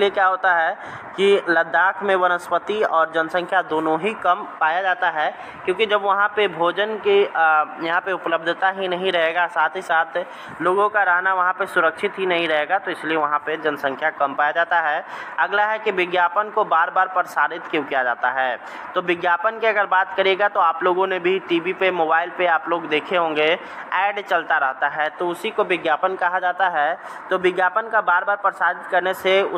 क्या होता है कि लद्दाख में वनस्पति और जनसंख्या दोनों ही कम पाया जाता है क्योंकि जब वहाँ पे भोजन की यहाँ पे उपलब्धता ही नहीं रहेगा साथ ही साथ लोगों का रहना वहाँ पे सुरक्षित ही नहीं रहेगा तो इसलिए वहाँ पे जनसंख्या कम पाया जाता है अगला है कि विज्ञापन को बार बार प्रसारित क्यों किया जाता है तो विज्ञापन की अगर बात करिएगा तो आप लोगों ने भी टी वी मोबाइल पर आप लोग देखे होंगे ऐड चलता रहता है तो उसी को विज्ञापन कहा जाता है तो विज्ञापन का बार बार प्रसारित करने से